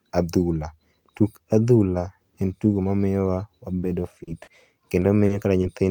adhula. Tuk adhula en tugo mamiyowa wabedo gi kendo miyo kata nyitthindo